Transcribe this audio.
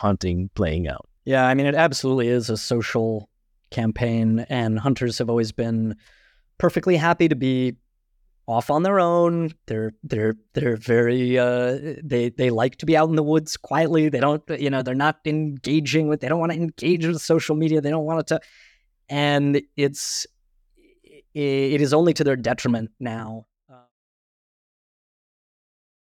hunting playing out? Yeah, I mean it absolutely is a social campaign and hunters have always been perfectly happy to be off on their own. They're they're they're very uh, they they like to be out in the woods quietly. They don't you know, they're not engaging with they don't want to engage with social media. They don't want it to and it's it is only to their detriment now um, there's also,